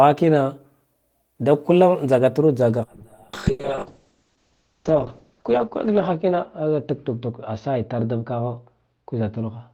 hakina da kulum an jagaturu jagaha hiya to kwe kwe niha aina tuk tuk sa ɗar da vakagha kwizaturuha